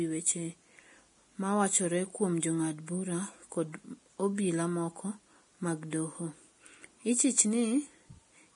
weche ma wachore kuom jongad bura kad obila moko mag doho. Ichich ni